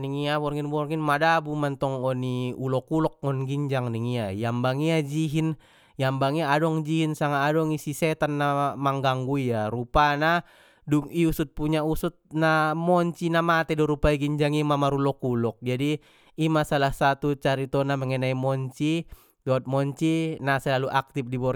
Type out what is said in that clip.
ningia borngin borngin madabu mantong oni ulok ulok ngon ginjang ningia iambang ia jihin iambang ia adong jihin sanga adong isi setan na mangganggu ia rupana dung i usut punya usut na monci na mate do rupa i ginjang i mang mar ulok ulok jadi ima salah satu caritona mengenai monci dot monci na selalu aktif di